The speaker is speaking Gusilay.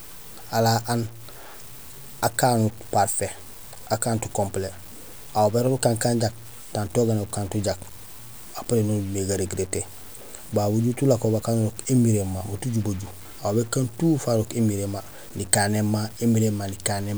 ala aan akanut parfait, akanut complet, aw bérok nukankaan jak tang togéné ukanut jak après no nubil mé ga regretté. Babu ujut ulako bakanut émiréma, mat uju baju, aw békaan tout ufaak nurok émiréma ni kanéén ma émiréma